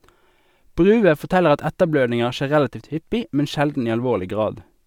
Bruwe forteller at etterblødninger skjer relativt hyppig, men sjelden i alvorlig grad.